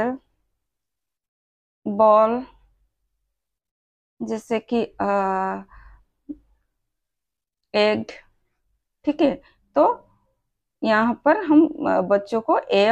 ball जैसे कि egg ठीक है तो यहाँ पर हम बच्चों को ए